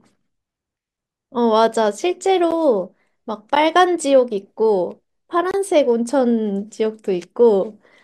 어, 맞아. 실제로 막 빨간 지옥 있고 파란색 온천 지옥도 있고